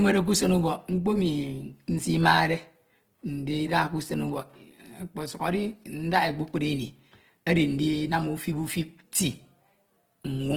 Udemere ke usen ubọk, mkpo emi nsimade ndida ke usen ubọk ọkpọsuk edi mme nsidaha e kpukpru ini, édi ndinam utip utip tii ñwoñ